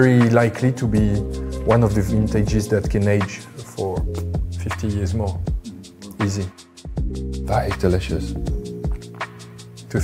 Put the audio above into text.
very likely to be one of the vintages that can age for 50 years more, easy. That is delicious.